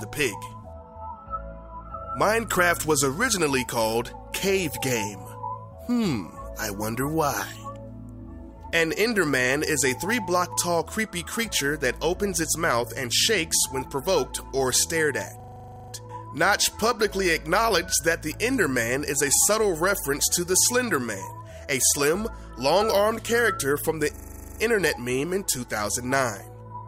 the pig. Minecraft was originally called Cave Game. Hmm, I wonder why. An Enderman is a three block tall creepy creature that opens its mouth and shakes when provoked or stared at. Notch publicly acknowledged that the Enderman is a subtle reference to the Slender Man, a slim, long armed character from the internet meme in 2009.